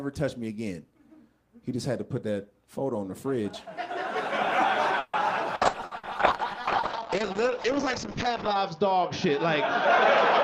touched me again. He just had to put that photo in the fridge. It, it was like some Pavlov's dog shit. Like,